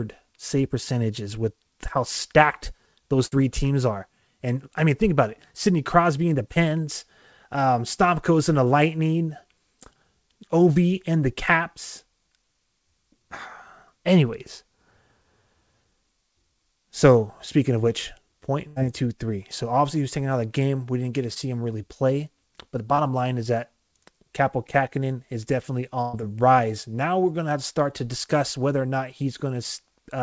save percentages with how stacked those three teams are. And I mean, think about it: Sidney Crosby and the Pens, um, Stamkos and the Lightning, Ov and the Caps. Anyways, so speaking of which, 0.923. So obviously he was taken out of the game. We didn't get to see him really play. But the bottom line is that Kaapo Kahkonen is definitely on the rise. Now we're going to have to start to discuss whether or not he's going to